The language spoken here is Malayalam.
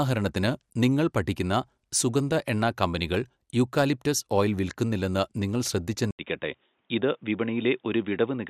ഉദാഹരണത്തിന്, നിങ്ങൾ പഠിക്കുന്ന സുഗന്ധ എണ്ണ കമ്പനികൾ യൂക്കാലിപ്റ്റസ് ഓയിൽ വിൽക്കുന്നില്ലെന്ന് നിങ്ങൾ ശ്രദ്ധിച്ചെന്നിരിക്കട്ടെ, ഇത് വിപണിയിലെ ഒരു വിടവ്